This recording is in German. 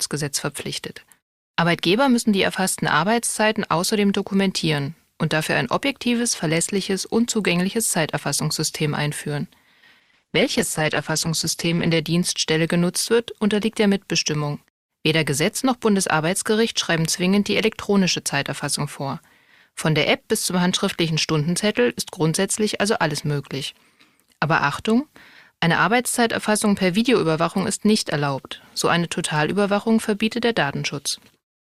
verpflichtet. Arbeitgeber müssen die erfassten Arbeitszeiten außerdem dokumentieren und dafür ein objektives, verlässliches und zugängliches Zeiterfassungssystem einführen. Welches Zeiterfassungssystem in der Dienststelle genutzt wird, unterliegt der Mitbestimmung. Weder Gesetz noch Bundesarbeitsgericht schreiben zwingend die elektronische Zeiterfassung vor. Von der App bis zum handschriftlichen Stundenzettel ist grundsätzlich also alles möglich. Aber Achtung, eine Arbeitszeiterfassung per Videoüberwachung ist nicht erlaubt. So eine Totalüberwachung verbietet der Datenschutz.